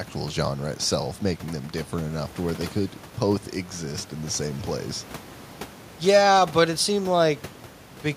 actual genre itself, making them different enough to where they could both exist in the same place. Yeah, but it seemed like